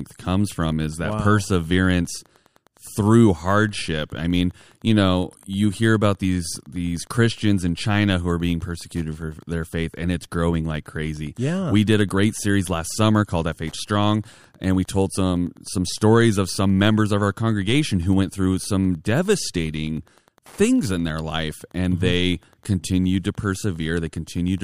comes from is that wow. perseverance through hardship. I mean, you know, you hear about these these Christians in China who are being persecuted for their faith and it's growing like crazy. Yeah. We did a great series last summer called FH Strong and we told some some stories of some members of our congregation who went through some devastating things in their life and mm-hmm. they continued to persevere. They continued